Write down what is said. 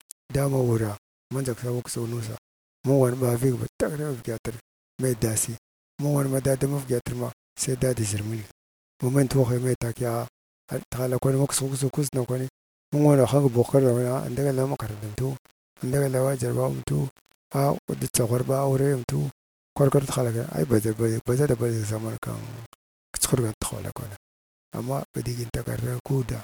dana wunaa mandʒa ksava ksig nuussa mang wan ɓa viig pa tangran avyədyatra mai dasi may wan ha da damavydyətrma sai da dʒir milga ma mai ndukwahi mai takiya ar tighala kwan ma kisgh ksig kusndakwani mung wan ba hing buw indagal da ma makarant umtnu inagal daɓa jarbawuutu wa kwaha tsaghwar ɓa aure untu kwar kidigit tihala kwana ai badʒal badʒig ai badʒaɗa badʒig zamen kin kichuhurgan tihala kwana amma badigi itagar naiy kuuda